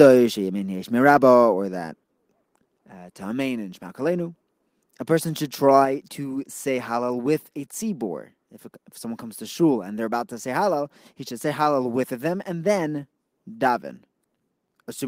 Kadosh, Yemin Yesh Mirabah, or that uh, Ta'amein and Shema Kalenu. A person should try to say Hallel with a tzibor. If, if someone comes to shul and they're about to say Hallel, he should say Hallel with them and then daven assuming